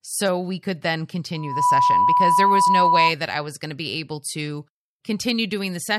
so we could then continue the session because there was no way that I was going to be able to continued doing the